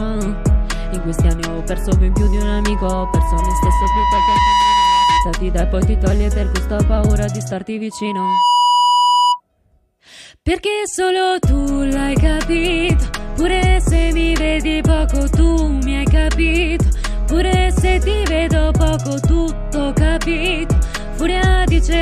In questi anni ho perso ben più di un amico Ho perso me stesso più qualche accendino La vita ti dà e poi ti toglie Per questo ho paura di starti vicino Perché solo tu l'hai capito Pure se mi vedi poco tu mi hai capito Pure se ti vedo poco tutto capito Furia di